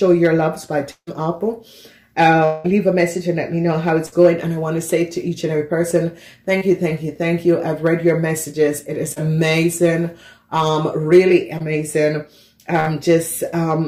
show your loves by Tom Apple. Um, leave a message and let me know how it's going. And I want to say to each and every person, thank you, thank you, thank you. I've read your messages. It is amazing, um, really amazing. Um, just, um,